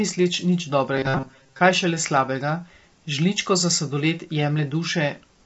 misleč nič dobrega, kaj šele slabega, z žličko za sladoled jemlje duše